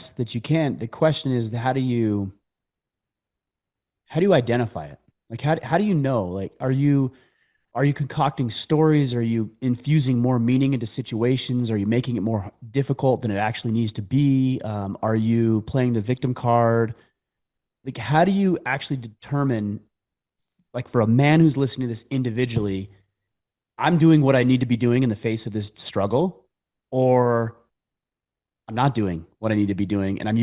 that you can. The question is, how do you how do you identify it? Like, how how do you know? Like, are you are you concocting stories? Are you infusing more meaning into situations? Are you making it more difficult than it actually needs to be? Um, are you playing the victim card? Like, how do you actually determine like for a man who's listening to this individually, I'm doing what I need to be doing in the face of this struggle, or I'm not doing what I need to be doing. And I'm